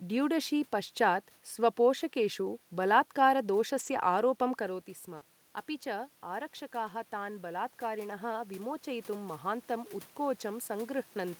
ड्युडशी पश्चात् स्वपोषकेषु बलात्कारदोषस्य आरोपं करोति स्म, अपि च आरक्षकाः तान् बलात्कारिणः विमोचयितुं महान्तम् उत्कोचं संगृह्णन्ति